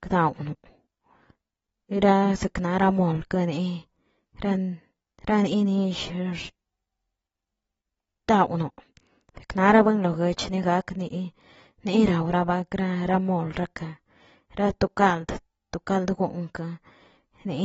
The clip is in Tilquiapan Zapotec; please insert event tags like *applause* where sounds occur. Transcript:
plat nira siknara mold rarenill xtawno reknarawen lomech rakni nirawakmor knara ratokant to kald goonk *hesitation*